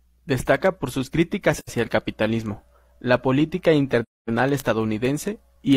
Destaca por sus críticas hacia el capitalismo, la política internacional estadounidense y